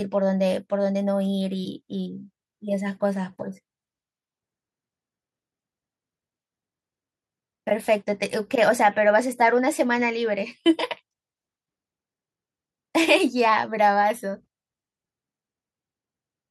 por dónde, por dónde no ir y, y, y esas cosas, pues. Perfecto, te- ok, o sea, pero vas a estar una semana libre. Ya, bravazo.